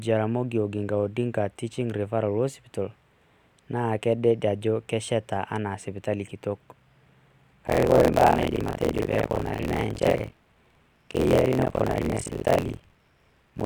jaramogi odinga teaching referral hospital naa kedet ajo kesheta anaa sipitali kitok, kake ore ibaa naidim atejo metoponari naa nchere, keyiari neponari ina sipitali,